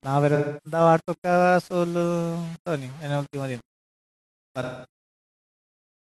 No, pero mandado hartos cagazos los Sony en el último tiempo, bastante.